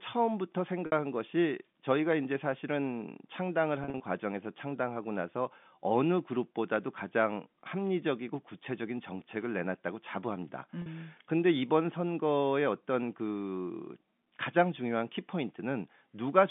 처음부터 생각한 것이 저희가 이제 사실은 창당을 하는 과정에서 창당하고 나서 어느 그룹보다도 가장 합리적이고 구체적인 정책을 내놨다고 자부합니다. 음. 근데 이번 선거의 어떤 그 가장 중요한 키포인트는 누가